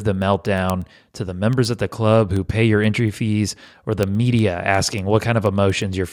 the meltdown to the members at the club who pay your entry fees or the media asking what kind of emotions you're